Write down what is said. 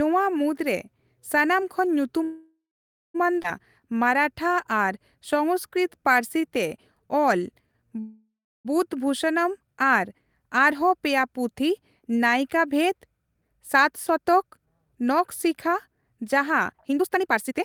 ᱱᱚᱣᱟ ᱢᱩᱫᱽᱨᱮ ᱥᱟᱱᱟᱢ ᱠᱷᱚᱱ ᱧᱩᱛᱩᱢᱟᱱ ᱠᱟᱱᱟ ᱢᱟᱨᱟᱴᱷᱟ ᱟᱨ ᱥᱚᱝᱥᱠᱨᱤᱛ ᱯᱟᱹᱨᱥᱤ ᱛᱮ ᱚᱞ ᱵᱩᱫᱷᱵᱷᱩᱥᱚᱱᱚᱢ ᱟᱨ ᱟᱨᱦᱚᱸ ᱯᱮᱭᱟ ᱯᱩᱛᱷᱤ, ᱱᱟᱭᱤᱠᱟᱵᱷᱮᱫᱽ, ᱥᱟᱛᱥᱚᱛᱚᱠ, ᱱᱚᱠᱷᱥᱤᱠᱷᱟ ᱡᱟᱸᱦᱟ ᱦᱤᱱᱫᱩᱥᱛᱟᱱᱤ ᱯᱟᱹᱨᱥᱤ ᱛᱮ